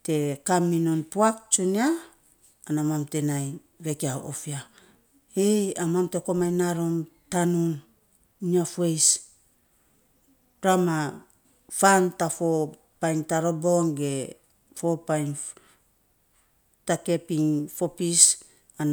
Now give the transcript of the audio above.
te kaa monin puak tsunia ana mam te nai vegiau of ya ei amam te komainy na rom tanun unya fueis, ra ma faan ta fo oainy tarobong ge fo painy takep iny fopis ana